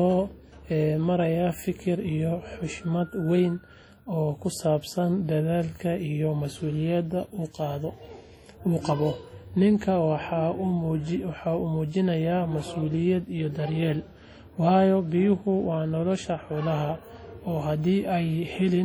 soo maraya fikir iyo xushmad weyn oo ku saabsan dadaalka iyo masuuliyadda uu qabo. Ninku waxa uu muujinayaa masuuliyad iyo daryeel, waayo biyuhu waa nolosha xoolaha, oo haddii aanay helin